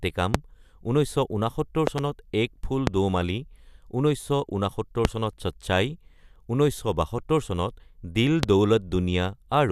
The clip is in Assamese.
ইন্টেকাম ১৯৬৯ চনত এক ফূল দো মালি, ১৯৬৯ চনত চচ্চাই, ১৯৭২ চনত দিল দৌলত দুনিয়া আৰু